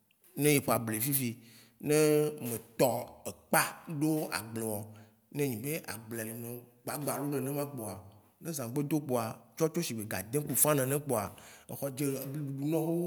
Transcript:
Ne eċ bli fifi, ne me tsɔ ekpa ɖo aglewoa, ne enyi be agblea le nawo gbagbalo nenema koa, ne zã gbe do koa, tsɔtso sigbe ga adĩ ku afã mawo kpoa, exɔ dze ebli ɖuɖu